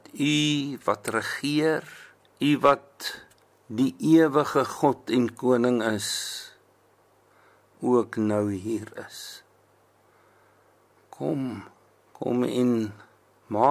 u wat regeer, u wat die ewige God en koning is, ook nou hier is. Kom, kom in maak